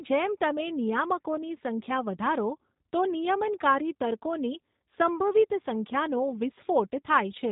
જેમ તમે નિયામકોની સંખ્યા વધારો તો નિયમનકારી તર્કોની સંભવિત સંખ્યાનો વિસ્ફોટ થાય છે.